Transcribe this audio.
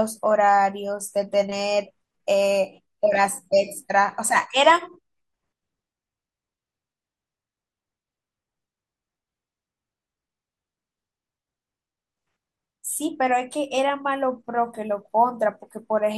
los horarios, de tener eh, horas extra. O sea, eran, sí, pero es que era más lo pro que lo contra, porque por